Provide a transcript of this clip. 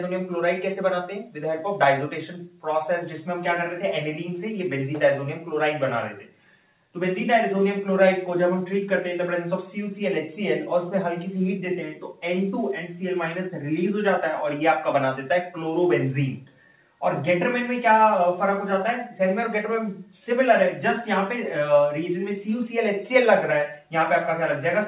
diazonium chloride कैसे बनाते हैं with help of diazotisation process जिसमें हम क्या कर रहे थे एनिलीन से ये बेंजीन डाइजोनियम क्लोराइड बना रहे थे तो बेंजीन डाइजोनियम क्लोराइड को जब हम ट्रीट करते हैं the presence of CuCl HCl और उसमें हल्की सी हीट देते हैं तो N N2 and minus release हो जाता है और ये आपका बना देता है क्लोरोबेंजीन और गेटरमैन में क्या फर्क हो जाता है सेंडमैन और गेटरमैन सिमिलर है जस्ट यहाँ पे रीजन में सीयू सीएल एचसीएल लग रहा है यहाँ पे आपका क्या लग जाएगा